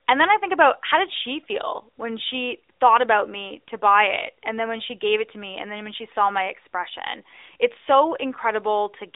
And then I think about how did she feel when she thought about me to buy it, and then when she gave it to me, and then when she saw my expression. It's so incredible to